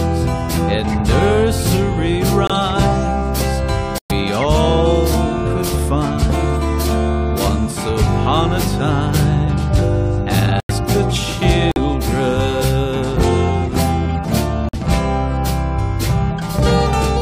and nursery rhymes we all could find once upon a time. Ask the children.